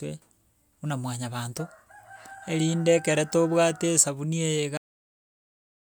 buna mwayabanto erinde ekere tobwate esabuni eye esabuni